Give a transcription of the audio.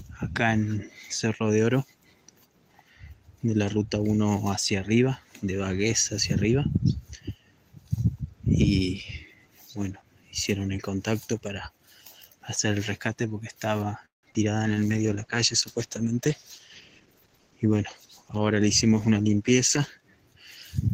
acá en Cerro de Oro, de la ruta 1 hacia arriba, de Bagués hacia arriba. Y bueno, hicieron el contacto para hacer el rescate porque estaba tirada en el medio de la calle supuestamente. Y bueno, Ahora le hicimos una limpieza